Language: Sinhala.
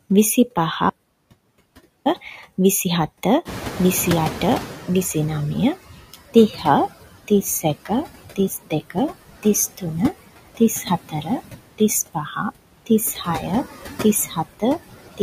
විසි පහ විසි හත විසි අට විසි නවය තිහ තිස් එක තිස් දෙක තිස් තුන තිස් හතර තිස් පහ තිස් හය තිස් හත